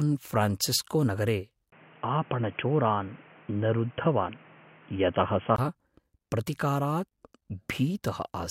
फ़्रान्सिस्कोनगरे आपणचोरान् न रुद्धवान्, यतः सः प्रतिकारात् भीतः